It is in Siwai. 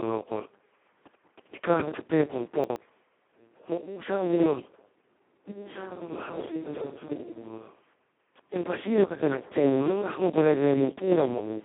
ngokong, kakoto pekong pau. Ho u'ukisa urumong, u'ukisa urumong hausikiko toku tuyu urumong. Impa sihoko tanakite goweng mong hogoponori wemmo puramo urukong.